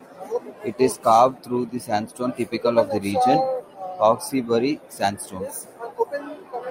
It is carved through the sandstone typical of the region, Hawkesbury sandstone.